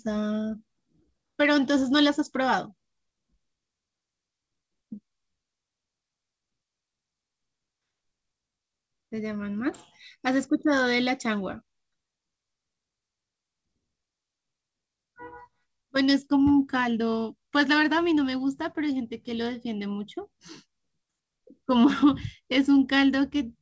cosa. Pero entonces no las has probado. ¿Te llaman más? ¿Has escuchado de la changua? Bueno, es como un caldo, pues la verdad a mí no me gusta, pero hay gente que lo defiende mucho. Como es un caldo que